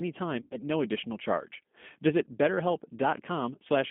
anytime at no additional charge. Visit betterhelp.com slash